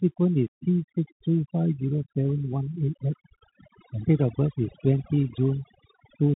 sequence is T six three five zero seven one eight X and date of birth is twenty June two